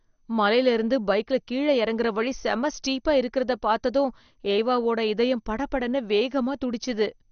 மலைலயிருந்து பைக்ல கீழ இறங்குற வழி செம ஸ்டீப்பா இருக்குறத பாத்ததும் ஏவாவோட இதயம் படபடன்னு வேகமா துடிச்சுது.